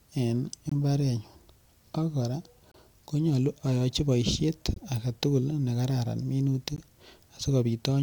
en mbarenyun ak kora ko nyolu yachi boisiet age tugul ne kararan minutik asikobit